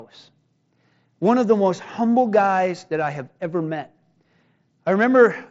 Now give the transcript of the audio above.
one of the most humble guys that I have ever met. I remember